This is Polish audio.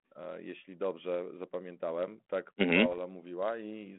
E, jeśli dobrze zapamiętałem, tak mhm. Paola mówiła, i